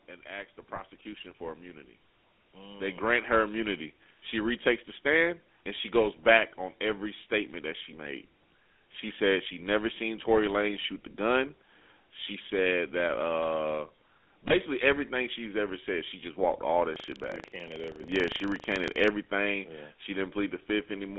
and asks the prosecution for immunity. Mm. They grant her immunity. She retakes the stand and she goes back on every statement that she made. She said she never seen Tory Lanez shoot the gun. She said that uh basically everything she's ever said, she just walked all that shit back. Recanted everything. Yeah, she recanted everything. Yeah. She didn't plead the fifth